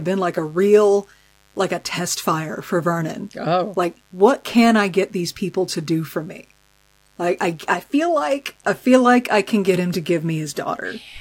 been like a real, like a test fire for Vernon. Oh. Like, what can I get these people to do for me? Like, I, I feel like, I feel like I can get him to give me his daughter.